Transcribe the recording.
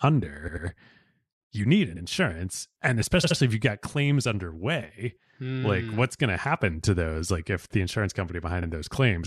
under, you need insurance. And especially if you've got claims underway, mm. like hmm. what's going to happen to those? Like, if the insurance company behind those claims